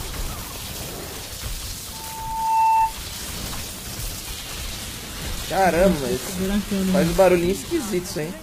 Caramba, mas faz um barulhinho esquisito isso aí.